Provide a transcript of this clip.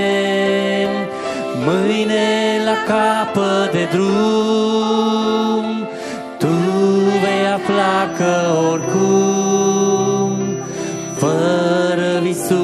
Mâine la capă de drum, tu vei afla că oricum, fără Iisus,